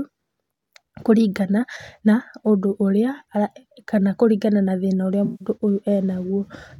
kũringana na ũndũ ũria e, kana kũringana na thĩna ũrĩa ũyũ enaguo,